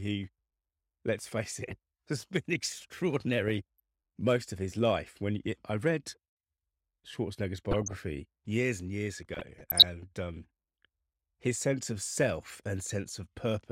who, let's face it, has been extraordinary most of his life. When it, I read Schwarzenegger's biography years and years ago, and um, his sense of self and sense of purpose